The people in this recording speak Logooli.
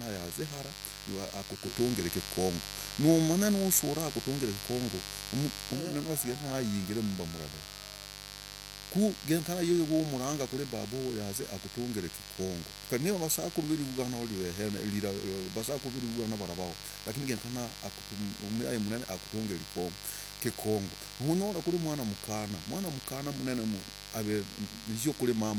aaze ara kutungiri kikongo. nu manye ni uambakare akutungiri kikongo. nu manye nu sura akutungire kikongo. mundu genyekana aingire mumba mra dakhu genyeka umrange kuri msakuru akutungire kikongo. kari vasukuru va vugana vamava veo. genyekana akutungire kikongo. unyona kuri mwana mukana munene. ni kuri mama